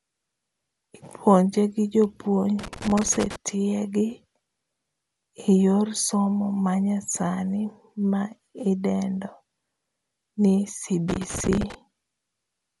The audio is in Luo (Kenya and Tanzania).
ipuonje gi jopuonj ma osetiegi, e yor somo ma nyasani ma idendo ni CBC,